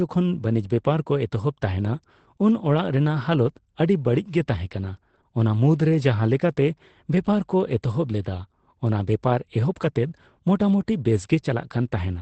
ᱡᱚᱠᱷᱚᱱ ᱵᱟᱱᱤᱡ ᱵᱮᱯᱟᱨ ᱠᱚ ᱮᱛᱚᱦᱚᱵ ᱛᱟᱦᱮᱱᱟ ᱩᱱ ᱚᱲᱟᱜ ᱨᱮᱱᱟᱜ ᱦᱟᱞᱚᱛ ᱟᱹᱰᱤ ᱵᱟᱲᱤᱪ ᱜᱮ ᱛᱟᱦᱮᱸ ᱠᱟᱱᱟ ᱚᱱᱟᱢᱩᱫᱽᱨᱮ ᱡᱟᱦᱟᱸ ᱞᱮᱠᱟᱛᱮ ᱵᱮᱯᱟᱨ ᱠᱚ ᱮᱛᱚᱦᱚᱵ ᱞᱮᱫᱟ ᱚᱱᱟ ᱵᱮᱯᱟᱨ ᱮᱦᱚᱯ ᱠᱟᱛᱮᱫ ᱢᱚᱴᱟ ᱢᱚᱴᱤ ᱵᱮᱥᱜᱤ ᱪᱟᱞᱟᱜ ᱠᱟᱱᱛᱟᱦᱮᱱᱟ